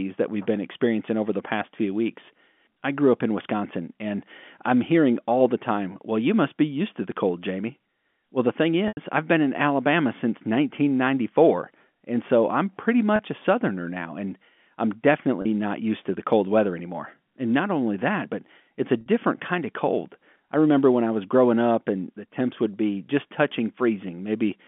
that we've been experiencing over the past few weeks. I grew up in Wisconsin, and I'm hearing all the time, well, you must be used to the cold, Jamie. Well, the thing is, I've been in Alabama since 1994, and so I'm pretty much a Southerner now, and I'm definitely not used to the cold weather anymore. And not only that, but it's a different kind of cold. I remember when I was growing up and the temps would be just touching freezing, maybe